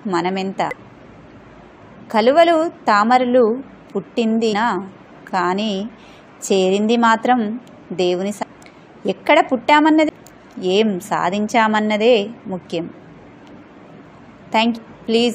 మనమెంత కలువలు తామరలు పుట్టింది అయినా కానీ చేరింది మాత్రం దేవుని ఎక్కడ పుట్టామన్నది ఏం సాధించామన్నదే ముఖ్యం థ్యాంక్ ప్లీజ్